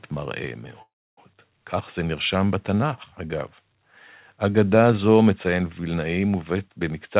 מראה מאוד. כך זה נרשם בתנ"ך, אגב. אגדה זו, מציין וילנאי, מובאת במקצת